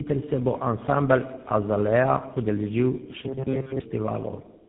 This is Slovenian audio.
Sicer se bo ansambel Azalea udeležil še dveh festivalov.